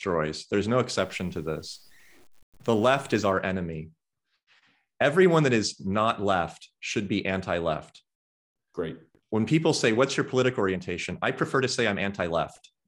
destroys. There's no exception to this. The left is our enemy everyone that is not left should be anti left. Great. When people say, What's your political orientation? I prefer to say I'm anti left